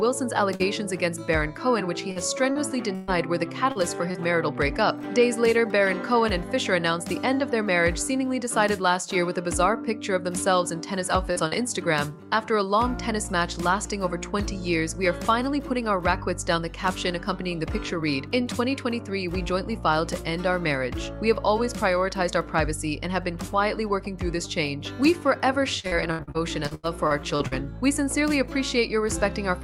Wilson's allegations against Baron Cohen, which he has strenuously denied, were the catalyst for his marital breakup. Days later, Baron Cohen and Fisher announced the end of their marriage, seemingly decided last year with a bizarre picture of themselves in tennis outfits on Instagram. After a long tennis match lasting over 20 years, we are finally putting our racquets down. The caption accompanying the picture read In 2023, we jointly filed to end our marriage. We have always prioritized our privacy and have been quietly working through this change. We forever share in our devotion and love love for our children. We sincerely appreciate your respecting our